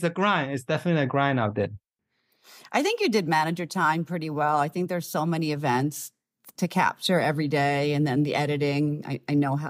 a grind. It's definitely a grind out there. I think you did manage your time pretty well. I think there's so many events to capture every day and then the editing. I, I know how,